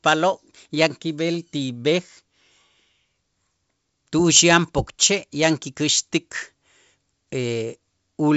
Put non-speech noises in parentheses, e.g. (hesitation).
ya' kib'el ti b'ej tu'ux yan pokche' yan kikäxtik (hesitation)